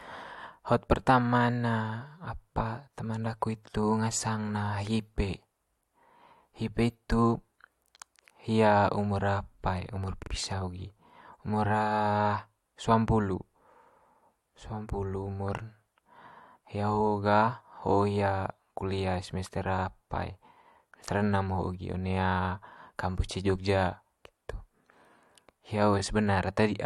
Hot pertama'n ne apa teman daku hitu ngasang ne hi ipe. Hi ipe hitu hia umur apa i umur pisa ho gi, umur suampulu suampulu umur'n. Hia ho gah ho hi kulia semester apa i semester enem ho gi one kampus ce jogja nggitu. Hia ho sebenar ata